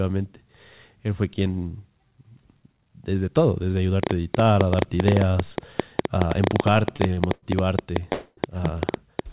Él fue quien, desde todo, desde ayudarte a editar, a darte ideas, a empujarte, a motivarte, a, cuidarte